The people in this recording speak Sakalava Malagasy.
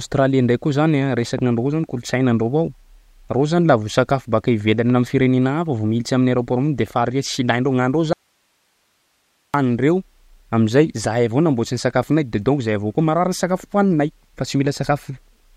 Aostralia ndraiky ko zany resakindreo ao zany kolotsaina ndreo ao ro zany lavo sakafo baka ivelany amin'ny firenena hafa vao militsy amin'ny aeroport iny de efa are-tsy ilaindreo nandro zany hoanindreo amizay zahay avao namboatsy ny sakafonay de zahay avao koa marariny sakafo hoaninay fa tsy mila sakafo